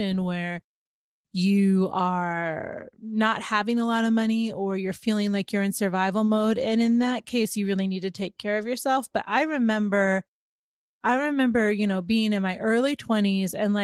where you are not having a lot of money or you're feeling like you're in survival mode. And in that case, you really need to take care of yourself. But I remember. I remember, you know, being in my early 20s and